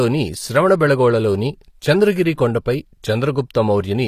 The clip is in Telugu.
శ్రావణబెళగొళలోని చంద్రగిరి కొండపై చంద్రగుప్త మౌర్యుని